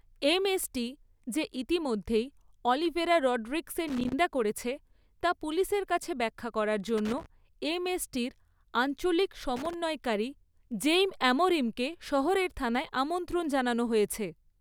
MST যে ইতিমধ্যেই Oliveira রডরিগ্‌‌সের নিন্দা করেছে, তা পুলিশের কাছে ব্যাখ্যা করার জন্য এমএসটির আঞ্চলিক সমন্বয়কারী জেইম অ্যামোরিমকে শহরের থানায় আমন্ত্রণ জানানো হয়েছে৷